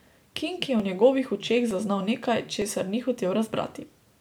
King je v njegovih očeh zaznal nekaj, česar ni hotel razbrati.